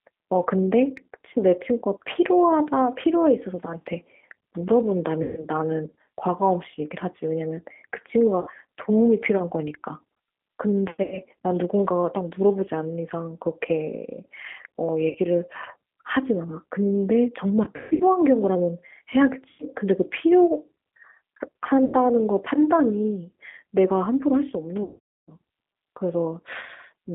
어, 근데 치- 내 친구가 필요하다, 필요에 있어서 나한테 물어본다면 나는 과감 없이 얘기를 하지. 왜냐면 그 친구가 도움이 필요한 거니까. 근데 난 누군가가 딱 물어보지 않는 이상 그렇게 어 얘기를 하진 않아. 근데 정말 필요한 경우라면 해야겠지? 근데 그 필요한다는 거 판단이 내가 함부로 할 수 없는 그래서